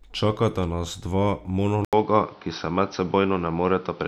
Čakata nas dva monologa, ki se medsebojno ne moreta